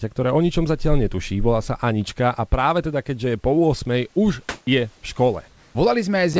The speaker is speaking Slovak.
ktoré o ničom zatiaľ netuší, volá sa Anička a práve teda keďže je po 8, už je v škole. Volali sme aj s